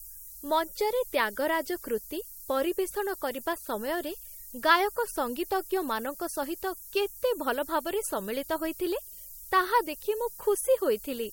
ମଞ୍ଚରେ 'ତ୍ୟାଗରାଜ କୃତି' ପରିବେଷଣ କରିବା ସମୟରେ ଗାୟକ ସଙ୍ଗୀତଜ୍ଞମାନଙ୍କ ସହିତ କେତେ ଭଲ ଭାବରେ ସମ୍ମିଳିତ ହୋଇଥିଲେ, ତାହା ଦେଖି ମୁଁ ଖୁସି ହୋଇଥିଲି